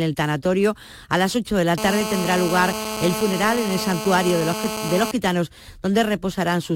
el tanatorio, a las 8 de la tarde tendrá lugar el funeral en el santuario de los, de los gitanos, donde reposarán sus